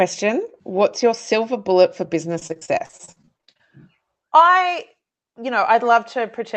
question What's your silver bullet for business success? I, you know, I'd love to pretend